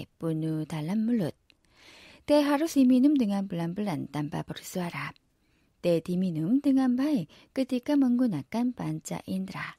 penuh dalam mulut. Teh harus diminum dengan pelan-pelan tanpa bersuara. Teh diminum dengan baik ketika menggunakan panca indera.